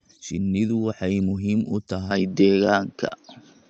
Shinnidu waxay muhiim u tahay deegaanka.